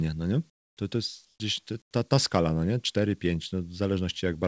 no nie? To, to jest gdzieś ta, ta skala, no nie? 4, 5, no w zależności jak